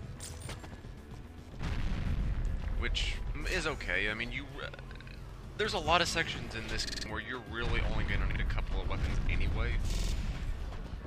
Which is okay. I mean, you uh, there's a lot of sections in this game where you're really only going to need a couple of weapons anyway.